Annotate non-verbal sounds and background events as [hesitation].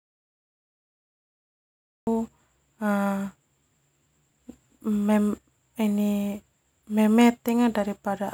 au [hesitation] memetenga daripada